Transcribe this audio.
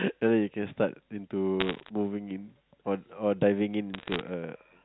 like that you can start into moving in or or diving in into a